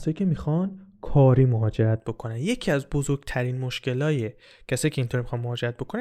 که میخوان کاری مهاجرت بکنن یکی از بزرگترین مشکلای کسایی که اینطور میخوان مهاجرت بکنن